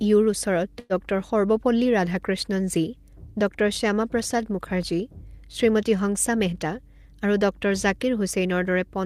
ওচৰত ডঃ সৰ্বপল্লী ৰাধাকৃষ্ণণজী, ডঃ শ্যামা প্ৰসাদ মুখাৰ্জী, শ্ৰীমতী হংসা মেহতা আৰু ডঃ জাকিৰ হুছেইনৰ দৰে